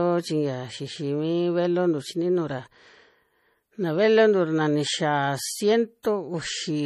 chi ya xixi mii velontu chi ninu ra, na velontu ra na nixia ciento uxi